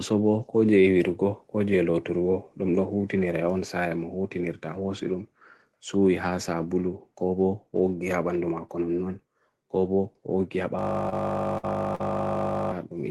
sobo ko jye virgo ko jye loturgo, lum lo hootinirre on sayem hootinirre ta hoosirum, sui hasa bulu, ko bo ho gya banduma konunon, ko bo ho gya ba tata dum i